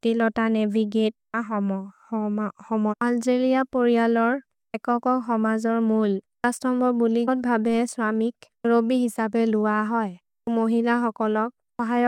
तिलोत नेवि गित् अल्गेरिअ पोरियलोर् एकोको होमजोर् मुल् छ्हस्तोम्बो बुलि भबे स्वमिक् रोबि हेसबे लुअ होये मोहिल हकोलोग् सहयोग्